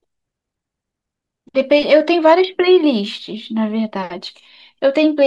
Depende, eu tenho várias playlists, na verdade. Eu tenho